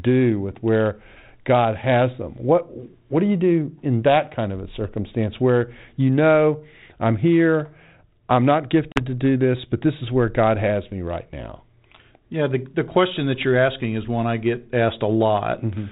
do with where God has them. What what do you do in that kind of a circumstance where you know I'm here, I'm not gifted to do this, but this is where God has me right now? Yeah, the, the question that you're asking is one I get asked a lot, mm-hmm.